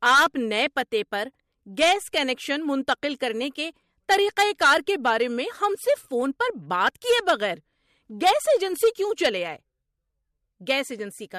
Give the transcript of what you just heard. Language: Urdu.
آپ نئے پتے پر گیس کنکشن منتقل کرنے کے طریقہ کار کے بارے میں ہم سے فون پر بات کیے بغیر گیس ایجنسی کیوں چلے آئے؟ (گیس ایجنسی کا